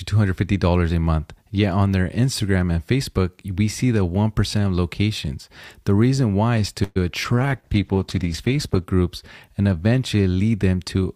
$250 a month. Yet on their Instagram and Facebook, we see the 1% of locations. The reason why is to attract people to these Facebook groups and eventually lead them to